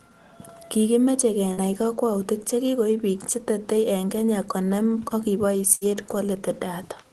Kikimeche kenai kakwautik chekikoib biik che tetei eng Kenya konem akiboisie quality data